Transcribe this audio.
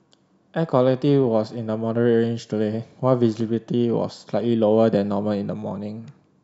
air quality was in the moderate range today while visibility was slightly lower than normal in the morning